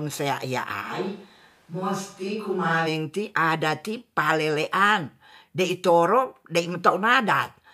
tonsea ai musti kumawengti adat ti palelean de itoro de ito nada